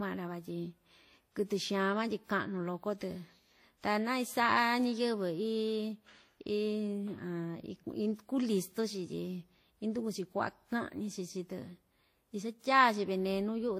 kua'an‑ra vatyi kɨtɨ xaan van tyi ka'nu loko‑tɨ ta na isa'a ñiyɨvɨ ii ii iku listu‑chi tyi induku‑chi ku'va ka'ñi‑chi chii‑tɨ ichatyaa‑chi venenu yu'u‑tɨ